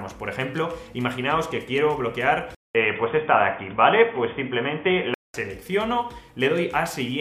Por ejemplo, imaginaos que quiero bloquear eh, pues esta de aquí, ¿vale? Pues simplemente la selecciono, le doy a siguiente